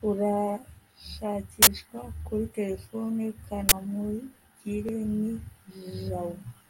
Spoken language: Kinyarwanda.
urashakishwa kuri terefone, kanamugireni jabo